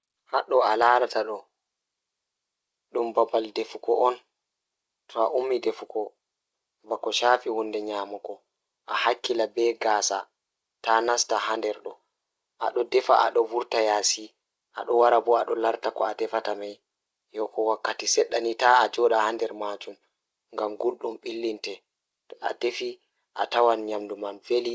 Ngam njiddaade saytuɗi e nguurndam, Jokkondir saytuɗi ngoni haɓe e kaddi moƴƴaare, waɗe e noone moƴƴere cauliflower, carotte, e bundi. Heɓe ndiyam e cadoɓe olive oil, bawdi, garlic, cumin, e lemon. Walla njiɗir nder ɓandu e